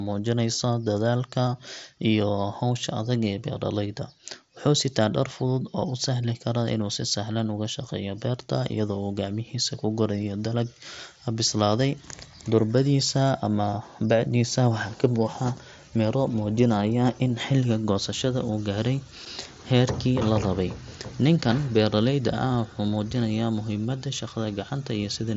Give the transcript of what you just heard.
muujinaysa dadaalka iyo hawsha adag ee beeraleyda. Wuxuu sitaa dhar fudud oo u sahli kara inuu si sahlan ugu shaqeeyo beerta iyadoo uu gacmihiisa ku gurayo dalagga bislaaday. Durbadiisa ama bacdiisa waxaa ka buuxa miro muujinaya in xilliga goosashada uu gaaray heerkii la rabay. Ninkan beeraleyda ah wuxuu muujinayaa muhiimadda shaqada gacanta iyo sida